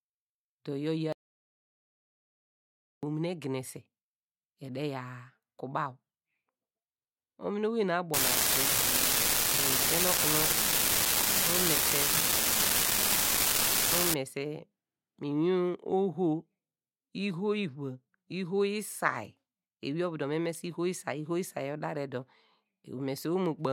dor iyor ikpom nu eginese ede ya ku baw, omini owey nu abo nu aswei dor ikpen okunu mu mese, mu mese inwin oho, iho- iva iho- iva, ewey ovu dor mese iho- isay, iho- isay yor kpei odare kpe dor umesi omo ku baw